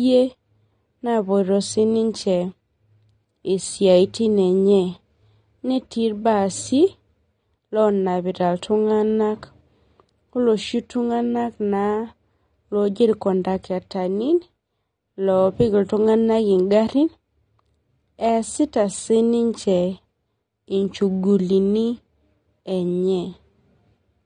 napoito sinche isiatin enye netii irbaasi lonapita ltunganak oloshi tumganak naa Oji irkondaktani easita sinche inchugulini enye.